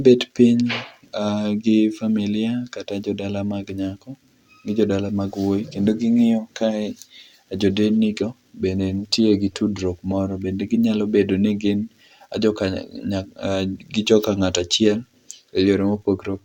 gibet piny gi familia kata jodala mag nyako gi jodala mag wuoyi kendo ging'iyo ka jodelnigo bende nitie gi tudruok moro, bende ginyalo bedo ni gi jok gin joka ng'ato achiel e yore mopogore